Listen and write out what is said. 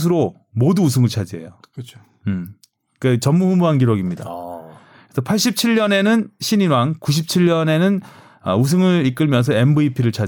수비수로 모두 우승을 차지해요. 그렇죠. 음. 그 전무후무한 기록입니다. 아. 그래서 87년에는 신인왕, 97년에는 아, 우승을 이끌면서 MVP를